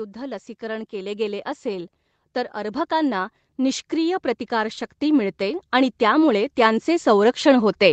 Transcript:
विरूद्ध लसीकरण केले गेले असेल, तर अर्भकांना निष्क्रिय प्रतिकारशक्ती मिळते आणि त्यामुळे त्यांचे संरक्षण होते.